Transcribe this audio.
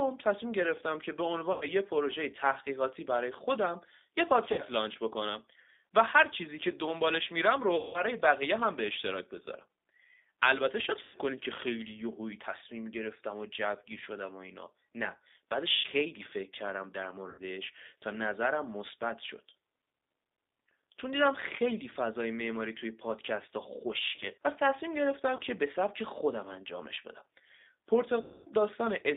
تصمیم گرفتم که به عنوان یه پروژه تحقیقاتی برای خودم یه پادکست لانچ بکنم و هر چیزی که دنبالش میرم رو برای بقیه هم به اشتراک بذارم البته شاید کنید که خیلی یهویی تصمیم گرفتم و جوگیر شدم و اینا نه بعدش خیلی فکر کردم در موردش تا نظرم مثبت شد چون دیدم خیلی فضای معماری توی پادکست ها خشکه پس تصمیم گرفتم که به سبک خودم انجامش بدم پرتغال داستان